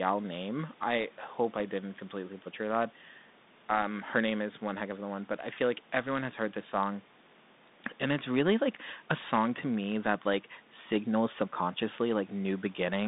Yael Naim. I hope I didn't completely butcher that. Um, her name is one heck of the one, but I feel like everyone has heard this song. And it's really like a song to me that like signals subconsciously like new beginnings